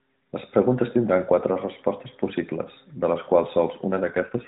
Les preguntes tindran quatre respostes possibles, de les quals sols una d'aquestes